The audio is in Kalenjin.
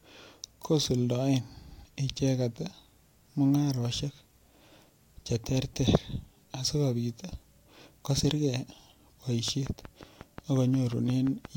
kosuldoen icheget mung'aroshek cheterter asikobit kosirkei boishet akonyorunen